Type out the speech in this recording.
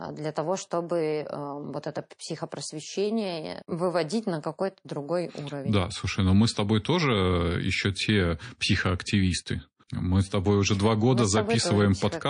э, для того, чтобы э, вот это психопросвещение выводить на какой-то другой уровень. Да, слушай, но мы с тобой тоже еще те психоактивисты. Мы с тобой уже два года записываем подкаст.